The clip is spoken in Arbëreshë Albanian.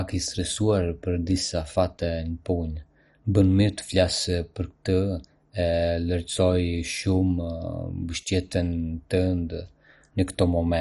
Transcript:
pak i stresuar për disa afate në punë. Më bën mirë të flas për këtë, e vlerësoj shumë mbështetjen tënde në këto